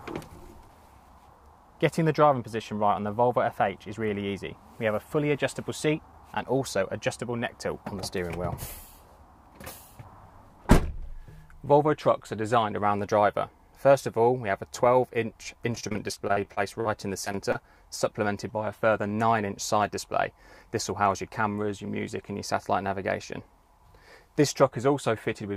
Getting the driving position right on the Volvo FH is really easy. We have a fully adjustable seat and also adjustable neck tilt on the steering wheel. Volvo trucks are designed around the driver First of all, we have a 12-inch instrument display placed right in the centre, supplemented by a further 9-inch side display. This will house your cameras, your music and your satellite navigation. This truck is also fitted with